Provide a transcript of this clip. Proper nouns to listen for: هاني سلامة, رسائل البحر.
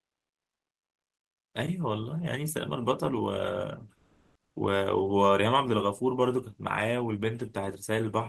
ايوه والله هاني سلام البطل و... و... وريهام عبد الغفور برضو كانت معاه والبنت بتاعت رسائل البحر